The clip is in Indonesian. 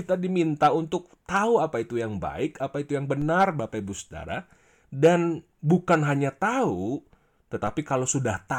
kita diminta untuk tahu apa itu yang baik, apa itu yang benar, Bapak Ibu Saudara. Dan bukan hanya tahu, tetapi kalau sudah